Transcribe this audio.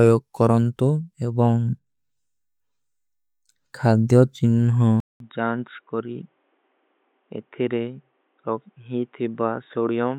କରନ୍ତୁ ଏବଂଗ ଖାଦ୍ଯା ଚିନ୍ହ ଜାନ୍ଚ। କରି ଏଥିରେ ରଖ ହୀ ଥିବା ସୋଡିଯୋଂ